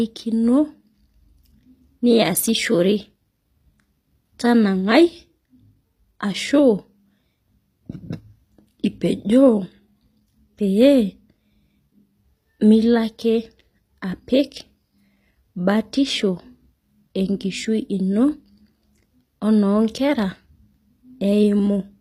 niasishore. Tanang'ai, ashu ipejoo pee milo ake apik batisho enkishui ino, onoonkera eimu